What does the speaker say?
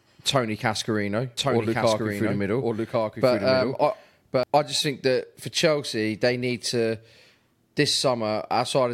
Tony Cascarino or Lukaku through the middle, but um, I, I just think that for Chelsea, they need to this summer, outside of